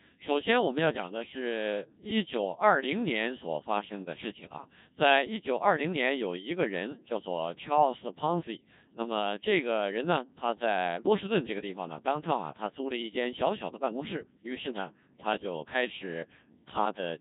首先我们要讲的是一九二零年所发生的事情啊，在一九二零年有一个人叫做 Charles Ponzi，那么这个人呢，他在波士顿这个地方呢，当趟啊，他租了一间小小的办公室，于是呢，他就开始他的